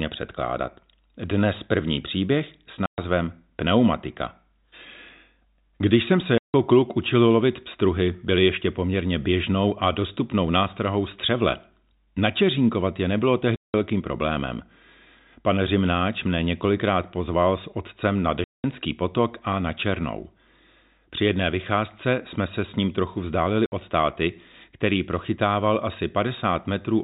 předkládat. Dnes první příběh s názvem pneumatika. Když jsem se jako kluk učil lovit pstruhy, byly ještě poměrně běžnou a dostupnou nástrahou střevle. Načeřínkovat je nebylo tehdy velkým problémem. Pan Řimnáč mne několikrát pozval s otcem na Deštenský potok a na Černou. Při jedné vycházce jsme se s ním trochu vzdálili od táty, který prochytával asi 50 metrů